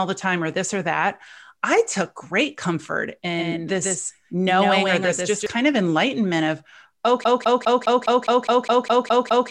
all the time, or this or that, I took great comfort in this knowing or this just kind of enlightenment of, okay, want